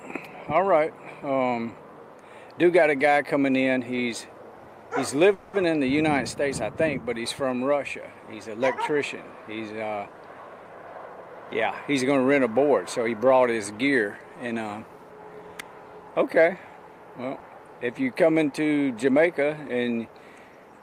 All right, um, do got a guy coming in. He's he's living in the United States, I think, but he's from Russia. He's an electrician. He's uh, yeah, he's going to rent a board. So he brought his gear. And, uh, okay, well, if you come into Jamaica and